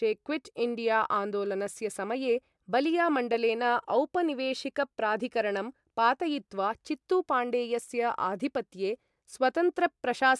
quit India आन्दोलनस्य समये बलियामण्डलेन औपनिवेशिकप्राधिकरणं पातयित्वा चित्तूपाण्डेयस्य आधिपत्ये स्वतन्त्रप्रशासनं